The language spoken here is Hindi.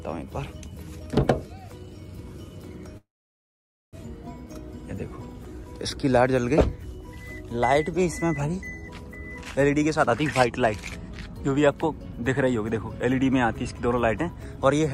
देता हूँ एक बार ये देखो इसकी लाइट जल गई लाइट भी इसमें भरी एलईडी e के साथ आती है वाइट लाइट जो भी आपको दिख रही होगी देखो एलईडी e में आती है इसकी दोनों लाइटें और ये